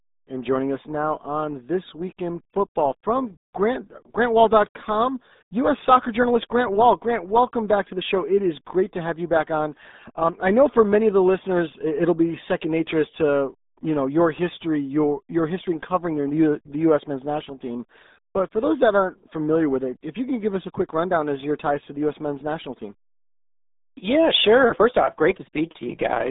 And joining us now on This Week in Football from Grant, GrantWahl.com, U.S. soccer journalist Grant Wahl. Grant, welcome back to the show. It is great to have you back on. Um, I know for many of the listeners, it'll be second nature as to you know your history, your your history in covering the U, the U.S. men's national team. But for those that aren't familiar with it, if you can give us a quick rundown as your ties to the U.S. men's national team. Yeah, sure. First off, great to speak to you guys